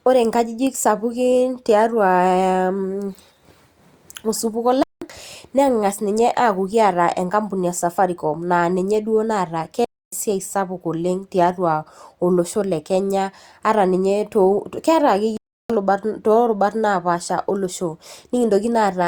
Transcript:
Ore nkajijik sapukin tiatua osupuko neng'as ninye aku kiata enkampuni e Safaricom, naa ninye duo naata keeta esiai sapuk oleng tiatua olosho le Kenya, ata ninye keeta akeyie torubat napaasha olosho. Nikintoki naa ata